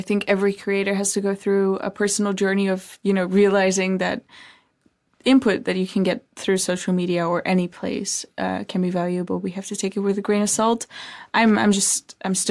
think every creator has to go through a personal journey of you know realizing that input that you can get through social media or any place uh, can be valuable. We have to take it with a grain of salt. I'm I'm just I'm still